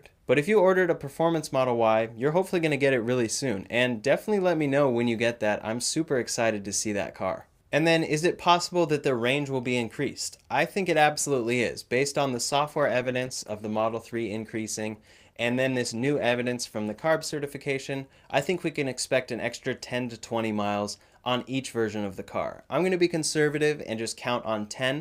But if you ordered a performance Model Y, you're hopefully going to get it really soon. And definitely let me know when you get that. I'm super excited to see that car. And then is it possible that the range will be increased? I think it absolutely is, based on the software evidence of the Model 3 increasing and then this new evidence from the CARB certification, I think we can expect an extra 10 to 20 miles on each version of the car. I'm gonna be conservative and just count on 10,